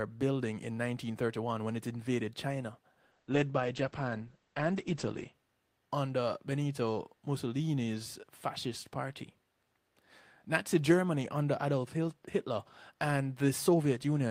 building in 1931 when it invaded China, led by Japan and Italy under Benito Mussolini's fascist party. Nazi Germany under Adolf Hitler and the Soviet Union